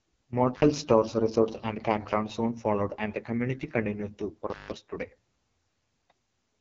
Motels, stores, resorts and campgrounds soon followed and the community continues to prosper today.